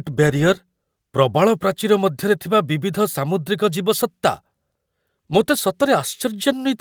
barrier' ପ୍ରବାଳ ପ୍ରାଚୀର ମଧ୍ୟରେ ଥିବା ବିବିଧ ସାମୁଦ୍ରିକ ଜୀବସତ୍ତା ମୋତେ ସତରେ ଆଶ୍ଚର୍ଯ୍ୟାନ୍ୱିତ